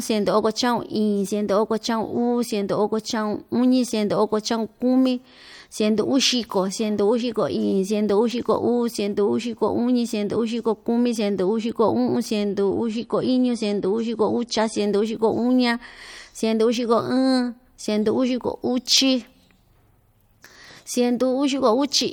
siendu oko cha'un iin, siendu oko cha'un uu, siendu oko cha'un uñi, siendu oko cha'un kumi, siendu uxiko, siendu uxiko iin, siendu uxiko uu, siendu uxiko uñi, siendu uxiko kumi, siendu uxiko u'un, siendu uxiko iñu, siendu uxiko ucha, siendu uxiko uña, siendu uxiko ɨɨn, siendu uxiko uchi, siendu uxiko uchi